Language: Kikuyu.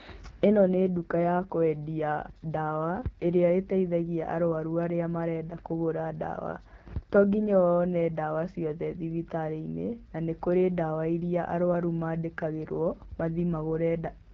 Ĩno nĩ nduka ya kwendia ndawa, ĩrĩa ĩteithagia aruaru arĩa marenda kũgũra ndawa, to ngĩnya wone ndawa ciothe thibitarĩ-inĩ, na nĩ kũrĩ ndawa iria aruaru mandikagĩrwo mathiĩ magure